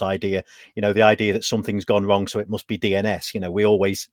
idea. You know, the idea that something's gone wrong, so it must be DNS. You know, we always,